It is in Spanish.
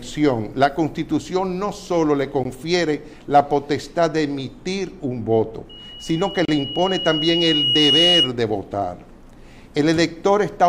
elección, la Constitución no solo le confiere la potestad de emitir un voto, sino que le impone también el deber de votar. El elector está